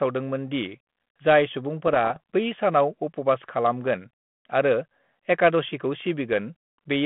फोसावदोंमोन दि जाय सुबुंफोरा बै सानाव उपवास खालामगोन आरो एकादशीखौ सिबिगोन, बेयो